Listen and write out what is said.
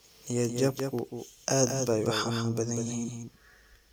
Niyad jabku aad bay u xanuun badan yihiin.